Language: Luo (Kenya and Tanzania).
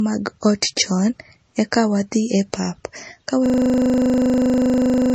mag ot chon eka wadhi e pap. Ka